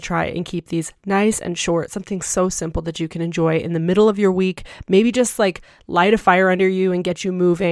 try and keep these nice and short, something so simple that you can enjoy in the middle of your week. Maybe just like light a fire under you and get you moving